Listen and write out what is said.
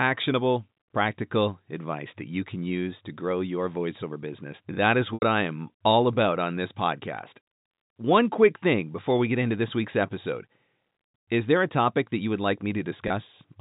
actionable, practical advice that you can use to grow your voiceover business. That is what I am all about on this podcast. One quick thing before we get into this week's episode Is there a topic that you would like me to discuss